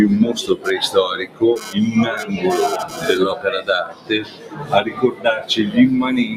un mostro preistorico in un angolo dell'opera d'arte a ricordarci l'immanenza